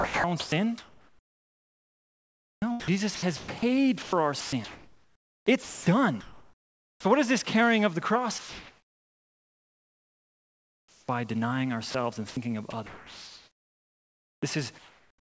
for our own sin? No, Jesus has paid for our sin. It's done. So what is this carrying of the cross then? It's by denying ourselves and thinking of others. This is